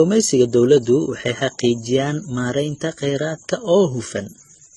Kalluumeysiga dowladdu waxay xaqiijiyaan maareynta kheyraadka oo hufan.